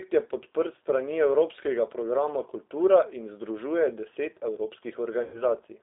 je podprt s strani evropskega programa Kultura in združuje deset evropskih organizacij.